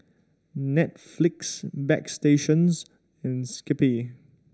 Netflix Bagstationz and Skippy